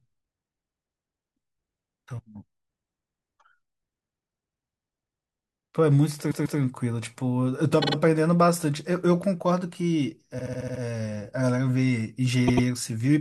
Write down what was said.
Pô, é muito tranquilo, tipo, eu tô aprendendo bastante. Eu, eu concordo que é, a galera vê engenheiro civil e